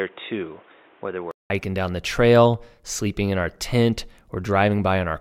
too, whether we're hiking down the trail, sleeping in our tent, or driving by in our